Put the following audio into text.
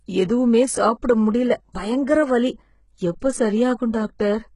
எதுவுமே சாப்பிட முடியல, பயங்கர வலி. எப்ப சரியாகும் டாக்டர்?